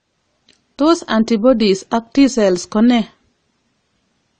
Tos atibodies ak T cells ko ne?